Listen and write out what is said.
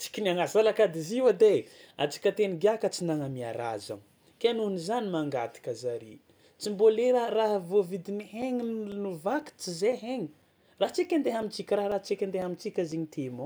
tsy kiniagna salakady izy io edy e, antsika teo nigiàka tsy nanamia razagna ke nohon'izany mangatsika zare tsy mbô le ra- raha voavidin'ny haignin'ologno vaky tsy zay haigny? Raha antsika andeha amintsika karaha raha antsika andeha amintsika zaigny tia mô